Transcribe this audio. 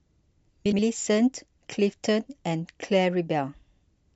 Millicent Clifton and Claribel